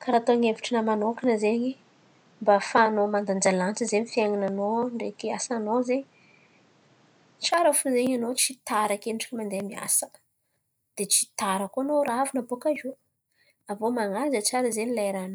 Karà ataony hevitrina manokana zen̈y, mba hahafahanao mandanjalanja zen̈y amy fiain̈ananao ndreky asanao zen̈y, tsara fo zen̈y tsy tara akendriky mandeha miasa de tsy tara koa anao ravan̈a bòka iô. Aviô man̈aja tsara zen̈y leranao.